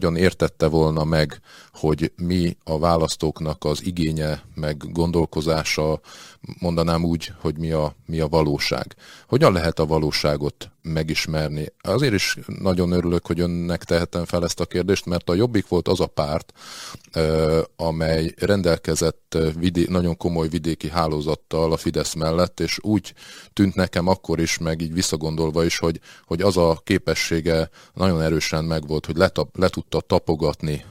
nagyon értette volna meg, hogy mi a választóknak az igénye, meg gondolkozása, mondanám úgy, hogy mi a, mi a valóság. Hogyan lehet a valóságot megismerni? Azért is nagyon örülök, hogy önnek tehetem fel ezt a kérdést, mert a Jobbik volt az a párt, amely rendelkezett vidé- nagyon komoly vidéki hálózattal a Fidesz mellett, és úgy tűnt nekem akkor is, meg így visszagondolva is, hogy, hogy az a képessége nagyon erősen megvolt, hogy letap, le tudta tapogatni,